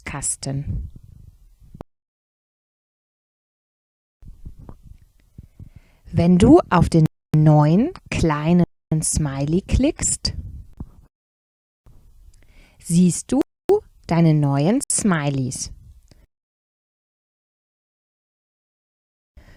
Chatkasten. Wenn du auf den neuen kleinen Smiley klickst, siehst du deine neuen Smileys.